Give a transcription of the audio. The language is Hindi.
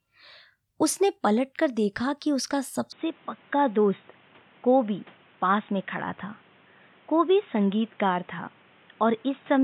उसने पलट कर देखा कि उसका सबसे पक्का दोस्त कोबी पास में खड़ा था कोबी संगीतकार था और इस